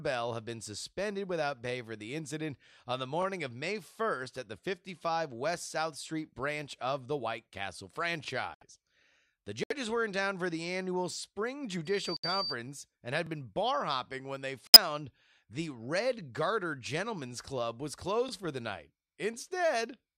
Bell have been suspended without pay for the incident on the morning of May 1st at the 55 West South Street branch of the White Castle franchise. The judges were in town for the annual Spring Judicial Conference and had been bar hopping when they found the Red Garter Gentlemen's Club was closed for the night. Instead,